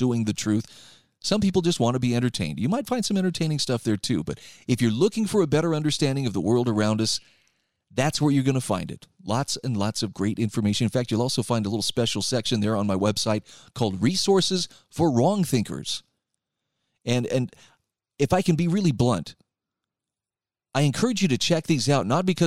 the truth. Some people just want to be entertained. You might find some entertaining stuff there too. But if you're looking for a better understanding of the world around us, that's where you're going to find it. Lots and lots of great information. In fact, you'll also find a little special section there on my website called Resources for Wrong Thinkers. And and if I can be really blunt, I encourage you to check these out, not because